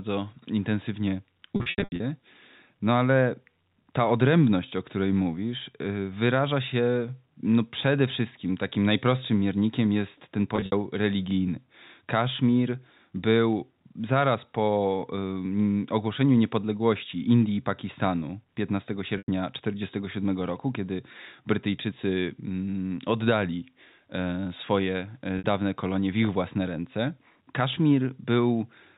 bardzo intensywnie u siebie. No ale ta odrębność, o której mówisz, y, wyraża się no przede wszystkim takim najprostszym miernikiem jest ten podział religijny. Kaszmir był zaraz po y, ogłoszeniu niepodległości Indii i Pakistanu 15 sierpnia 1947 roku, kiedy Brytyjczycy mm, oddali e, swoje e, dawne kolonie w ich własne ręce, Kaszmir był